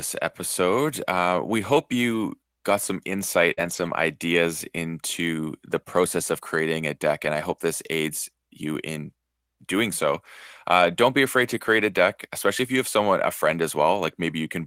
this episode. Uh, we hope you got some insight and some ideas into the process of creating a deck, and I hope this aids you in doing so. Uh, don't be afraid to create a deck, especially if you have someone, a friend as well. Like maybe you can